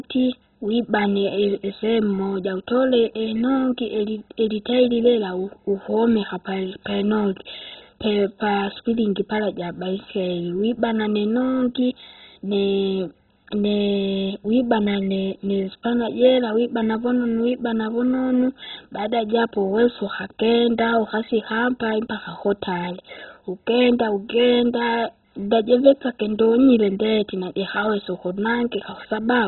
wibane i- isehemu moja utole inongi ili- ilitairi lila wu- uhomeka pali- palinogi, pe- paspiringi pala jabaiskeri wibana ninongi nii- ni- wibana ni- nispana jira, wibana vunonu wibana vunonu. Baada ja apo uwesa ukakenda, ukasika mpae mpaka kutari, ukenda ugenda, dajivitsage ndonyire ndeti najikawesa unkunangika kwasababu.